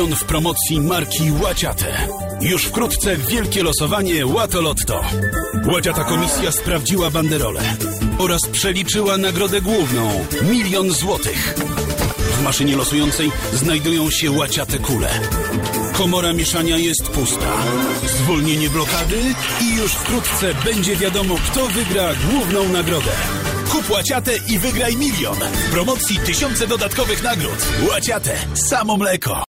w promocji marki Łaciate. Już wkrótce wielkie losowanie Łatolotto. Łaciata komisja sprawdziła banderole oraz przeliczyła nagrodę główną milion złotych. W maszynie losującej znajdują się łaciate kule. Komora mieszania jest pusta. Zwolnienie blokady i już wkrótce będzie wiadomo, kto wygra główną nagrodę. Kup łaciatę i wygraj milion. W promocji tysiące dodatkowych nagród. Łaciate. Samo mleko.